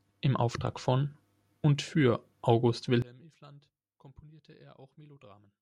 Im Auftrag von und für August Wilhelm Iffland komponierte er auch Melodramen.